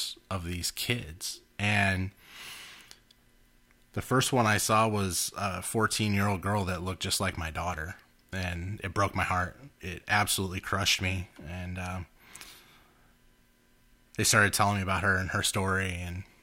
of these kids and the first one I saw was a 14 year old girl that looked just like my daughter and it broke my heart. It absolutely crushed me. And um, they started telling me about her and her story, and